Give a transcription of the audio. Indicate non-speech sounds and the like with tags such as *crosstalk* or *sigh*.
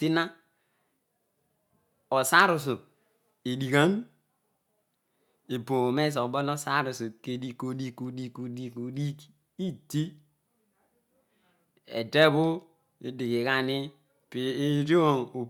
odina osa rusu edigha eboon ezo obol obanisu idi edebho *unintelligible*